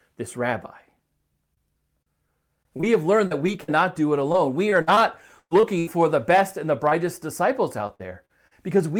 this rabbi. We have learned that we cannot do it alone. We are not looking for the best and the brightest disciples out there because